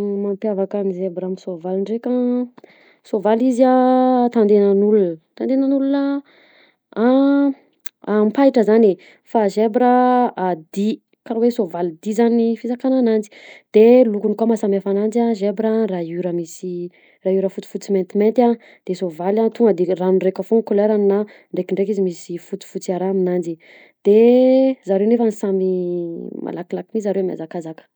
Mampiavaka zebra amin'ny soavaly nndreka soavaly izy a tandenan'olona tandenan'olona ampahitra zany e fa zebra a dia karaha hoe soavaly dia zany fizakana ananjy de lokony koa maha samihafa anazy zebra rayure misy rayure fotsifotsy maintimainty a de soavaly a tonga de le rano raika foagna couleur-any na ndrekidreky izy misy fotsifotsy ara aminanjy de zareo nefa samy malakilaky be zareo miazakazaka.